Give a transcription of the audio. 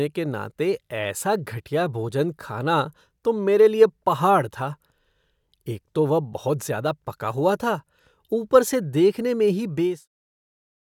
के नाते ऐसा घटिया भोजन खाना तो मेरे लिए पहाड़ था। एक तो वह बहुत ज़्यादा पका हुआ था, ऊपर से देखने में ही बेस्वाद लग रहा